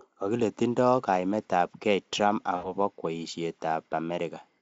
Akile tindoi kaimet ab kei Trump akobo kweishet ab amerika.